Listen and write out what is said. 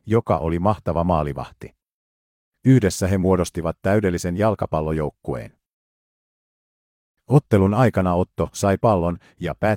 joka oli mahtava maalivahti. Yhdessä he muodostivat täydellisen jalkapallojoukkueen. Ottelun aikana Otto sai pallon ja päätti